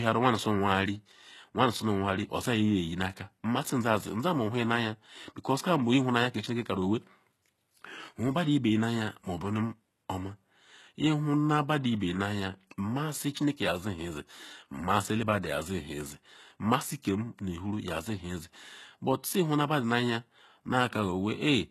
wenhiaruanwa nu sunu ri wan sunu ri oza nye yena aka nmasi zazi zanu huyi anya because ka bu ihuna anya ke chineke karu owee hubaduibe nu anya mia bule oma ihuna badu ibe anya nmasi chineke yazi hezi nmasi elebadu yazi hezi nmasi kem nuihuru yazi hezi but se ihuna badu naanya naka owee aayi